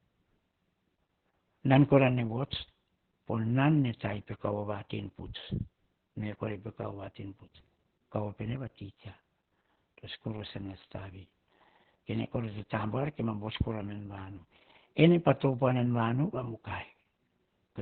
Nom kora nene vuts, o nan nene ta hi pe kaovo va tinputz, me korai pe kaovo va tinputz kaovo pene a teacher. Sikur voso en asitavi kene kora to ta buar kemam vuts eme ee vanu. Ene pa topuana en vanu va mukai.